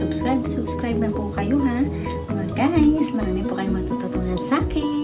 nagsusubscribe, subscribe na po kayo ha. Mga guys, marami po kayong matututunan sa akin